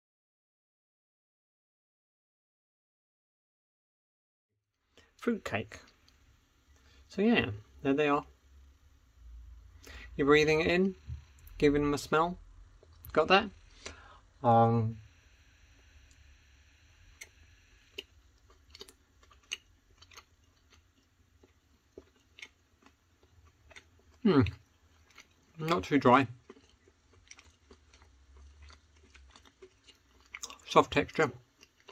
may be slightly different than their idea of birthday cake, because some birthday cake may be sponge, some birthday cake may be fruit cake. So yeah, there they are. You're breathing it in, giving them a smell. Got that? Um, Hmm. Not too dry. soft texture.